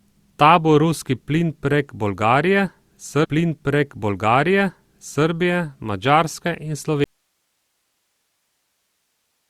Ta bo ruski plin prek Bolgarije, Srbije, Madžarske in Slovenije